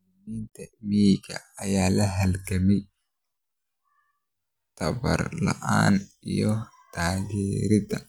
Macallimiinta miyiga ayaa la halgamaya tababar la'aanta iyo taageerada.